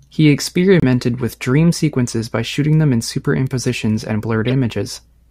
He experimented with dream sequences by shooting them in super impositions and blurred images.